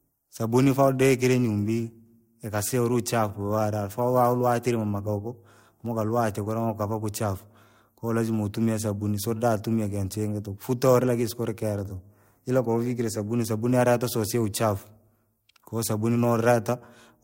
Sabuni faa udekire inyumbi, yikasile ule uchafu wala foo- ulwatile umakoko, mukalwate kula mukava kuchafu. Koo lazima utumie sabuni sodatumia kintu chingi tuku, futolela kisu kulikela tuku, ils kwauvile sabuni, sabuni ara tusosile uchafu, koo sabuni norata,